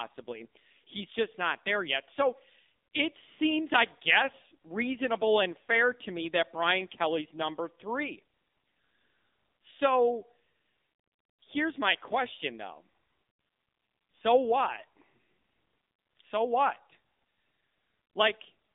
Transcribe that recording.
possibly. He's just not there yet. So it seems, I guess, reasonable and fair to me that Brian Kelly's number three. So here's my question though. So what? So what? Like,